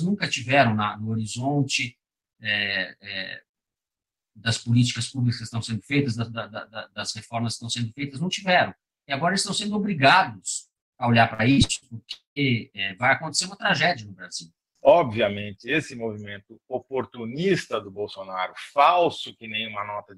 nunca tiveram na, no horizonte é, é, das políticas públicas que estão sendo feitas, da, da, da, das reformas que estão sendo feitas, não tiveram. E agora estão sendo obrigados a olhar para isso, porque é, vai acontecer uma tragédia no Brasil. Obviamente, esse movimento oportunista do Bolsonaro, falso que nem uma nota